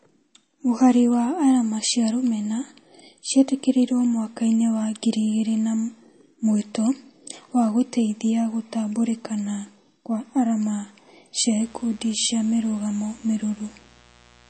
Mũhari wa arama cia rũmena cĩetĩkĩrirwo mwaka-inĩ wa ngiri igĩri na mwĩto wa gũteithia gũtambũrĩkana kwa arama cia ikundi cia mĩrũgamo mĩrũrũ